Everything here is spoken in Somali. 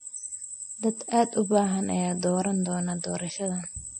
Dad aad u badan ayaa dooran doona doorashadan.